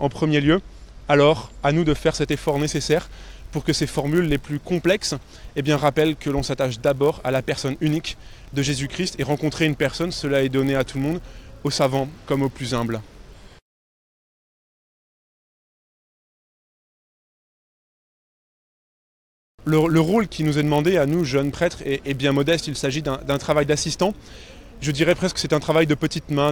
en premier lieu, alors à nous de faire cet effort nécessaire pour que ces formules les plus complexes eh bien, rappellent que l'on s'attache d'abord à la personne unique de Jésus-Christ et rencontrer une personne, cela est donné à tout le monde, aux savants comme aux plus humbles. Le, rôle qui nous est demandé à nous, jeunes prêtres, est bien modeste. Il s'agit d'un travail d'assistant je dirais presque que c'est un travail de petite main,